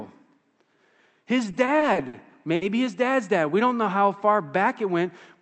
His dad, maybe his dad's dad, we don't know how far back it went,